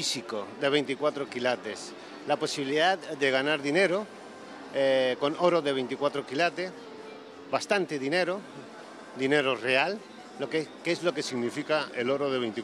físico de 24 quilates, la posibilidad de ganar dinero con oro de 24 quilates, bastante dinero, dinero real, lo que, es lo que significa el oro de 24